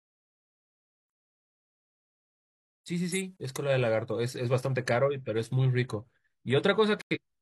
Sí, sí, sí, es cola de lagarto. Es, es bastante caro, y- pero es muy rico. Y otra cosa que,